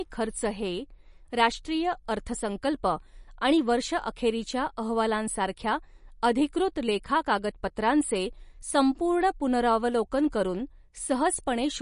खर्च हे, राष्ट्रीय अर्थसंकल्प आणि वर्षअखेरीच्या अहवालांसारख्या अधिकृत लेखा कागदपत्रांचे संपूर्ण पुनरावलोकन करून सहजपणे